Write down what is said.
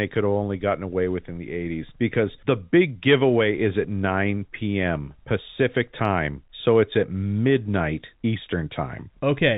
they could have only gotten away with in the 80s because the big giveaway is at 9 p.m. Pacific time, so it's at midnight Eastern time. Okay,